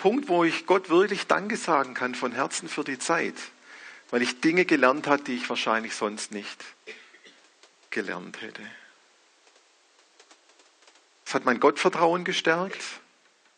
Punkt, wo ich Gott wirklich Danke sagen kann von Herzen für die Zeit, weil ich Dinge gelernt habe, die ich wahrscheinlich sonst nicht gelernt hätte. Es hat mein Gottvertrauen gestärkt.